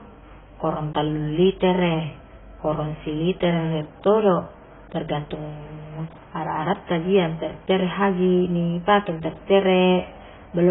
korong-korong tallu litere, korong silitere rie todo, tergantung a'ra'-a'ra' ta ji iya tere-tere haji ni pake, tere-tere